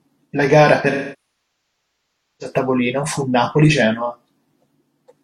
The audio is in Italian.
La gara per tavolino fu Napoli-Genoa.